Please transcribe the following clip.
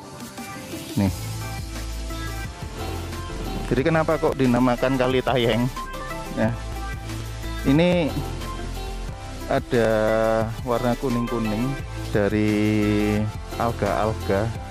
nih jadi kenapa kok dinamakan kali tayeng ya ini ada warna kuning-kuning dari alga-alga